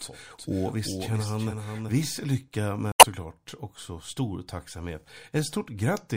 fått. Och visst känner han viss lycka men såklart också stor tacksamhet. Ett stort grattis